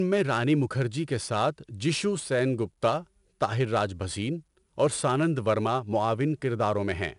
میں رانی مکھرجی کے ساتھ جشو سینگپتا، طاہر راج بھسین اور سانند ورما معاون کرداروں میں ہیں۔